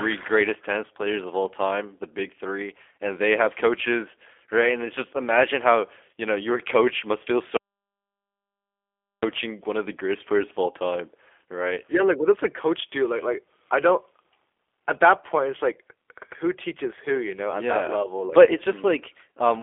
three greatest tennis players of all time, the big three, and they have coaches, right? And it's just imagine how you know your coach must feel so coaching one of the greatest players of all time, right? Yeah, like what does a coach do? Like, like I don't. At that point, it's like who teaches who, you know, at yeah. that level. Like, but it's just hmm. like um,